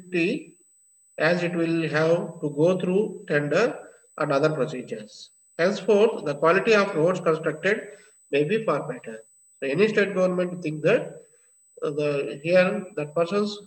swiftly as it will have to go through tender and other procedures. Henceforth, the quality of roads constructed may be far better. So any state government think that uh, the here that persons